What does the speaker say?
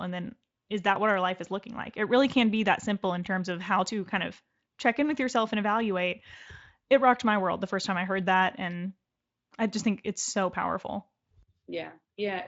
and then is that what our life is looking like it really can be that simple in terms of how to kind of check in with yourself and evaluate it rocked my world the first time i heard that and i just think it's so powerful yeah yeah